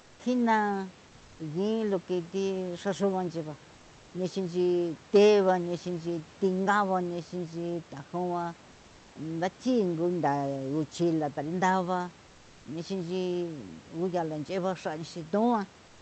jina gi lo que thi xra xru'a nche ba gexin nchi the ba nexinchi thingaba nexin nchin tajun a ndatji ngu ntha guchila tarin nda ba nexin nchi guyala nche ba xra nixi toan